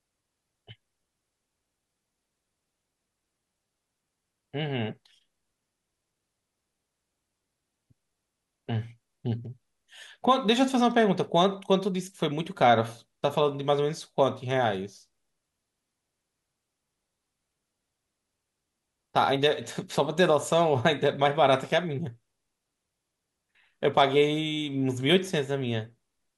Uhum. Uhum. Quan- deixa eu te fazer uma pergunta. Quanto, quanto tu disse que foi muito caro? Tá falando de mais ou menos quanto em reais? Tá, ainda, só pra ter noção, ainda é mais barata que a minha. Eu paguei uns mil e oitocentos a minha.